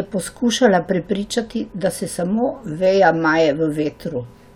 poskušala prepričati, da se samo veja maje v vetru.